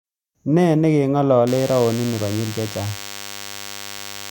Ne negengolole rauni konyil chechang